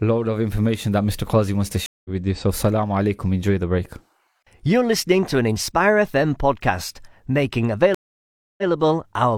load of information that Mr. Qazi wants to share with you. So, salam alaikum. Enjoy the break. You're listening to an Inspire FM podcast, making available our